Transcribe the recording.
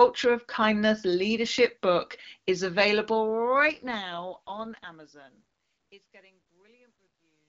Culture of Kindness Leadership book is available right now on Amazon. It's getting brilliant reviews